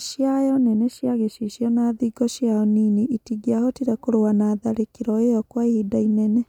ciayo nene cia gĩcicio na thingo ciayo nini itingĩahotire kũrũa na tharĩkĩro ĩyo kwa ihinda inene.